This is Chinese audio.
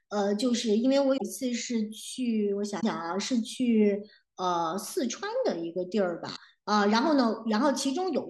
呃，就是因为我一次是去，我想想啊，是去呃四川的一个地儿吧，啊、然后呢，然后其中有